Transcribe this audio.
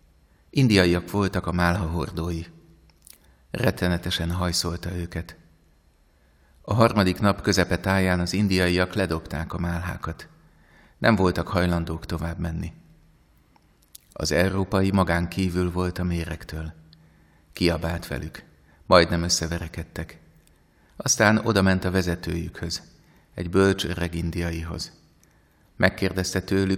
Indiaiak voltak a málha hordói. Rettenetesen hajszolta őket. A harmadik nap táján az indiaiak ledobták a málhákat. Nem voltak hajlandók tovább menni. Az európai magán kívül volt a méregtől. Kiabált velük. Majdnem összeverekedtek. Aztán odament a vezetőjükhöz, egy bölcs öreg indiaihoz. Megkérdezte tőlük,